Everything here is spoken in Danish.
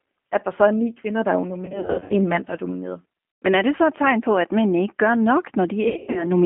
at der så er ni kvinder, der er nomineret, og en mand, der er nomineret. Men er det så et tegn på, at mænd ikke gør nok, når de ikke er